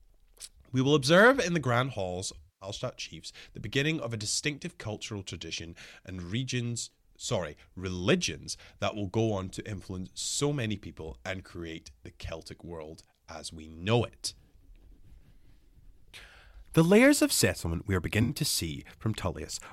We will observe in the grand halls of the Hallstatt chiefs the beginning of a distinctive cultural tradition and regions sorry, religions that will go on to influence so many people and create the Celtic world as we know it. The layers of settlement we are beginning to see from Tullius